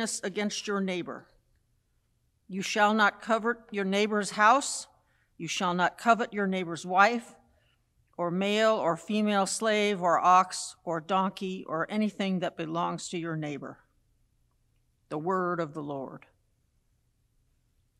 against your neighbor. You shall not covet your neighbor's house. You shall not covet your neighbor's wife, or male or female slave, or ox, or donkey, or anything that belongs to your neighbor. The word of the Lord.